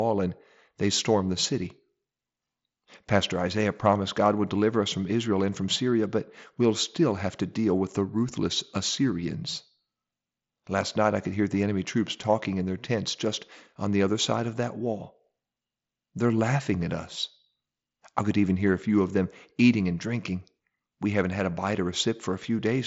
wall and they storm the city? Pastor Isaiah promised God would deliver us from Israel and from Syria, but we'll still have to deal with the ruthless Assyrians. Last night I could hear the enemy troops talking in their tents just on the other side of that wall. They're laughing at us. I could even hear a few of them eating and drinking. We haven't had a bite or a sip for a few days